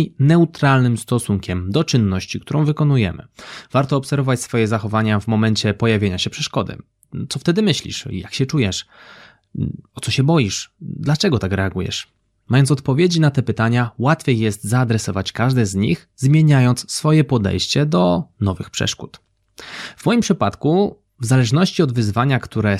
neutralnym stosunkiem do czynności, którą wykonujemy. Warto obserwować swoje zachowania w momencie pojawienia się przeszkody. Co wtedy myślisz? Jak się czujesz? O co się boisz? Dlaczego tak reagujesz? Mając odpowiedzi na te pytania, łatwiej jest zaadresować każde z nich, zmieniając swoje podejście do nowych przeszkód. W moim przypadku w zależności od wyzwania, które